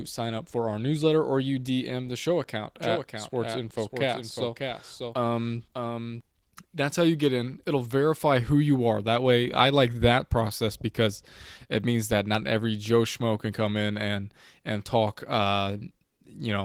sign up for our newsletter, or you DM the show account at Sports Info Cast. So, um, that's how you get in. It'll verify who you are. That way, I like that process because it means that not every Joe Schmo can come in and and talk, uh, you know,